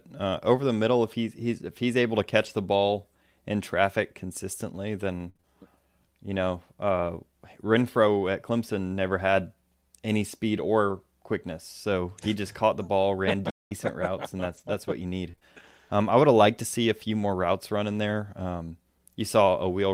uh, over the middle, if he's he's if he's able to catch the ball in traffic consistently, then you know uh, Renfrow at Clemson never had any speed or quickness, so he just caught the ball, ran decent routes, and that's that's what you need. Um, I would have liked to see a few more routes run in there. Um, you saw a wheel